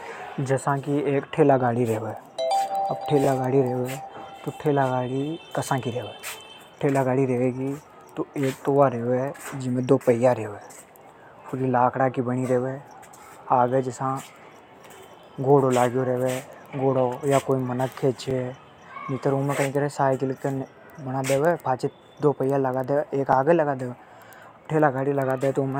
जसा एक ठेला गाड़ी रेवे। ठेला गाड़ी एक तो दो पहिया की रेवे। लकड़ी से बनी। कोई आदमी या घोड़ा से खींचे। नी तो साइकिल से चलावे। वा ठेला गाड़ी